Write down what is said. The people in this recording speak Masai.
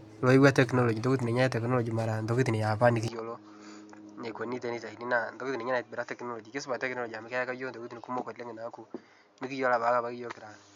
loyewua teknology, intokitin ninye e teknology mara intokitin e apa nekiyiolo enikoni teniyauni naa intokitin ninye naitibira teknology. Kesupat teknology amu keyaka iyiok intokitin kumok oleng' naaku mekiyiolo apa yiok kira